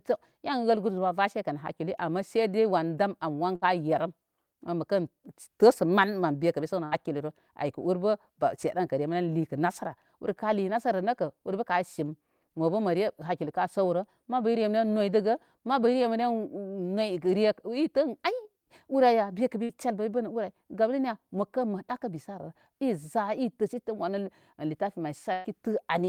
en wəl guru zum an vase kə nə hakkiki ama sai dai wan wan damam wan ka yerəm mən məkən təsə mən mən bekə mi sawnə hakkilorə aykə ur bə sedən kə reməren likə nasara. Ur ka li nasara nə kə ur ka sim mo bə məre hakkilo ka səurə mabu ire mə ren noydəgə mabu ireməren əə itə ən áy ur áyya me kə sel bəmi bən nə ur ay gam ninniya məkən mə dəkə bisararə iza i təsi tən wanu littafi mai tsarki tə ani